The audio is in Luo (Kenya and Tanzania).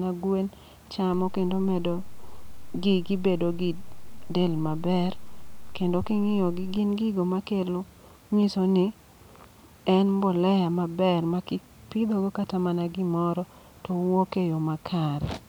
gwen chamo kendo medo gi gi bedo gi del maber. Kendo king'iyo gi gin gigo ma kelo ng'iso ni en mbolea maber. Ma kata kipidhogo kata mana gimoro, to wuok e yo makare.